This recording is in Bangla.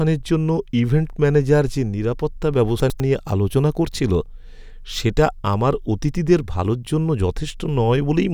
জন্য ইভেন্ট ম্যানেজার যে নিরাপত্তা ব্যবস্থা নিয়ে আলোচনা করছিল সেটা আমার অতিথিদের ভালোর জন্য যথেষ্ট নয় বলেই